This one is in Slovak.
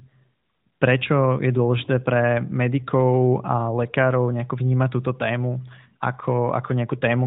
prečo je dôležité pre medikov a lekárov nejako vnímať túto tému ako, ako nejakú tému,